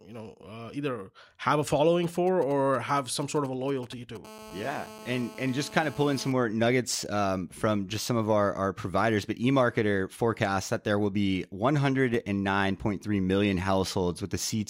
you know, uh, either have a following for or have some sort of a loyalty to. Yeah, and and just kind of pull in some more nuggets um, from just some of our, our providers. But eMarketer forecasts that there will be 109.3 million households with the